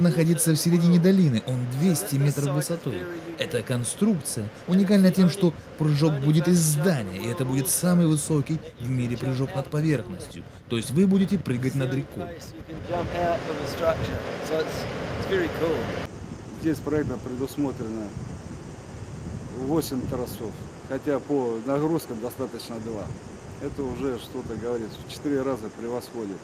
находиться в середине долины, он 200 метров высотой. Эта конструкция уникальна тем, что прыжок будет из здания, и это будет самый высокий в мире прыжок над поверхностью. То есть вы будете прыгать над рекой. Здесь правильно предусмотрено 8 тросов, Хотя по нагрузкам достаточно 2. Это уже что-то говорит. В 4 раза превосходит.